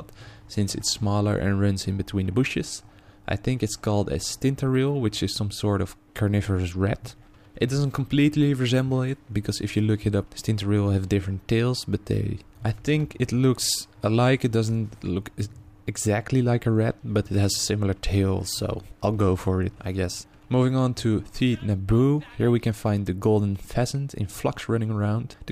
since it's smaller and runs in between the bushes. I think it's called a stintaril, which is some sort of carnivorous rat. It doesn't completely resemble it, because if you look it up, stintaril have different tails, but they... I think it looks alike, it doesn't look exactly like a rat, but it has a similar tail, so I'll go for it, I guess. Moving on to Theed Naboo, here we can find the golden pheasant in flux running around. The